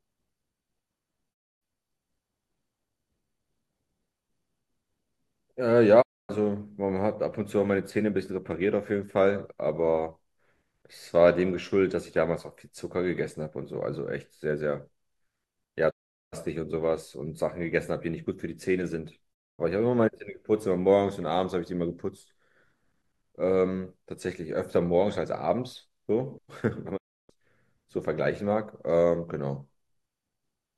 Äh, ja, also man hat ab und zu auch meine Zähne ein bisschen repariert auf jeden Fall, aber es war dem geschuldet, dass ich damals auch viel Zucker gegessen habe und so. Also echt sehr, sehr, ja, zuckerlastig und sowas und Sachen gegessen habe, die nicht gut für die Zähne sind. Aber ich habe immer meine Zähne geputzt, immer morgens und abends habe ich die immer geputzt. Ähm, tatsächlich öfter morgens als abends, so, wenn man so vergleichen mag. Ähm, genau.